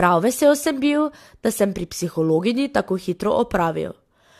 Prav vesel sem bil, da sem pri psihologinji tako hitro opravil.